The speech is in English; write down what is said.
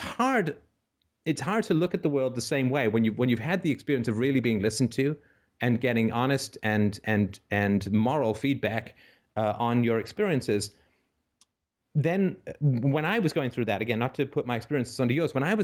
hard it's hard to look at the world the same way when you when you've had the experience of really being listened to and getting honest and and and moral feedback uh, on your experiences. Then, when I was going through that again, not to put my experiences onto yours, when I was